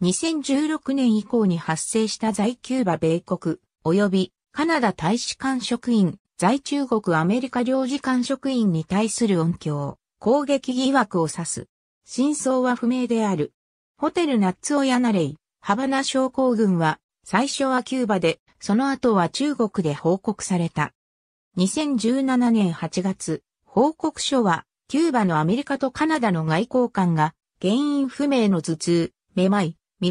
2016年以降に発生した在キューバ米国、及びカナダ大使館職員、在中国アメリカ領事館職員に対する音響、攻撃疑惑を指す。真相は不明である。ホテルナッツオヤナレイ、ハバナ症候群は、最初はキューバで、その後は中国で報告された。2017年8月、報告書は、キューバのアメリカとカナダの外交官が、原因不明の頭痛、めまい、